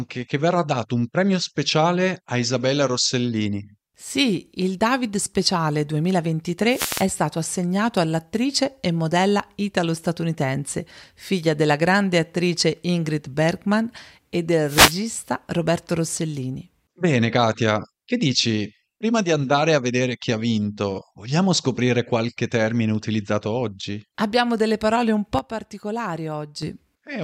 anche che verrà dato un premio speciale a Isabella Rossellini. Sì, il David Speciale 2023 è stato assegnato all'attrice e modella italo-statunitense, figlia della grande attrice Ingrid Bergman e del regista Roberto Rossellini. Bene, Katia, che dici? Prima di andare a vedere chi ha vinto, vogliamo scoprire qualche termine utilizzato oggi? Abbiamo delle parole un po' particolari oggi. Eh,